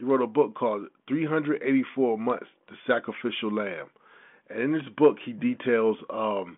wrote a book called 384 Months, The Sacrificial Lamb. And in this book, he details um,